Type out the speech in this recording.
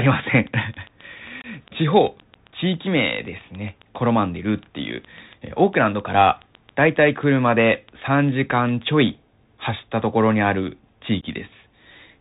りません 地方地域名ですねコロマンデルっていうオークランドからだいたい車で3時間ちょい走ったところにある地域です。